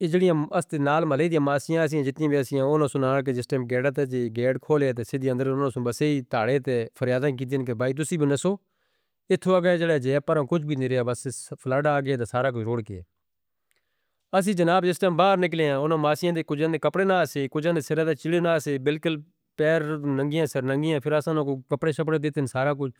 اس وقت ہم اُس دنال ملے تھے ماسیاں سے، جتنی بھی تھے، انہوں نے سنایا کہ جس ٹیم گیڑا تھا، جی گیڑ کھولے تھے، سیدھی اندر انہوں نے بسے تلے تلے فریاداں کیتی تھیں کہ "بھائی تسی بنسو اُتھو آگئے، جڑے جیب پران، کچھ بھی نہیں رہیا، بس فلڈ آگئے تھا سارا، کوئی روڑ کے۔" اس وقت جناب، جس ٹیم باہر نکلے ہیں، انہوں نے ماسیاں دے کچھنے کپڑے نہ آسے، کچھنے سرہ دا چیلہ نہ آسے، بلکل پیر ننگے، سر ننگے۔ پھر اُس نے کپڑے شپرہ دیتے ہیں، سارا کچھ۔